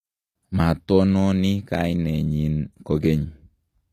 matononi kanenyin kokeny